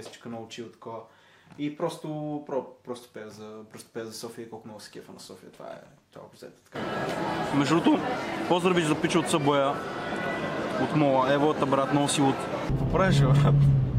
песничка, много чил такова. И просто, про, просто, пея за, просто пея за София и колко много се кефа на София. Това е това е обзето. Така. Между другото, поздрави за пича от Събоя, от Мола, Еволата брат, много си от... Поправиш, брат.